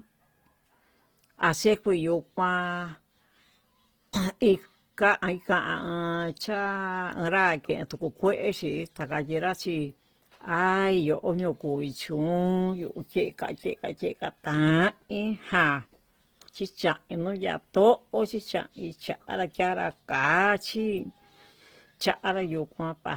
axeki yuu kuan ikai kán, ha chá nra yukuu kuexhí ixtaka yenra chí hay yo'o nukuu chun yuu cheka cheka ta'a iin njá chichain kuu ya'a to'ó chichan nrakinrá kachi chanrá, yuu kuan